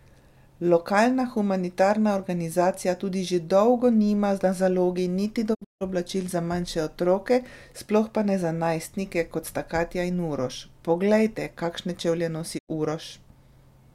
Lokalna humanitarna organizacija tudi že dolgo nima na zalogi niti dovolj oblačil za manjše otroke, sploh pa ne za najstnike, kot sta Katja in Uroš: 'Poglejte, kakšne čevlje nosi Uroš!